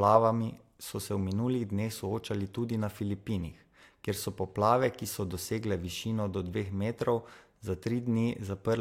poplavami so se v minulih dneh soočali tudi na Filipinih, kjer so poplave, ki so dosegle višino do dveh metrov, za tri dni zaprle